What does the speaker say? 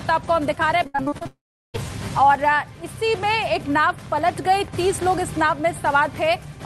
वक्त आपको हम दिखा रहे हैं ब्रह्मपुत्र और इसी में एक नाव पलट गई तीस लोग इस नाव में सवार थे